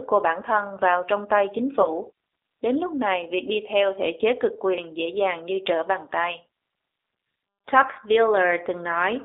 của bản thân vào trong tay chính phủ đến lúc này việc đi theo thể chế cực quyền dễ dàng như trở bàn tay tuck wheeler từng nói